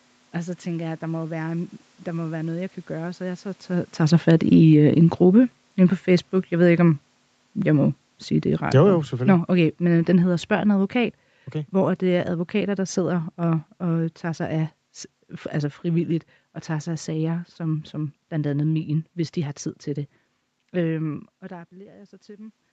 Og så tænker jeg, at der må være, der må være noget, jeg kan gøre, så jeg så tager, tager så fat i øh, en gruppe inde på Facebook. Jeg ved ikke, om jeg må sige det i retten. Jo, jo, selvfølgelig. Nå, okay, men øh, den hedder Spørg en advokat, okay. hvor det er advokater, der sidder og, og tager sig af, altså frivilligt, og tager sig af sager, som, som blandt andet min, hvis de har tid til det. Øhm, og der appellerer jeg så til dem,